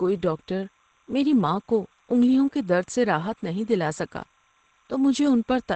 کوئی ڈاکٹر میری ماں کو انگلیوں کے درد سے راحت نہیں دلا سکا تو مجھے ان پر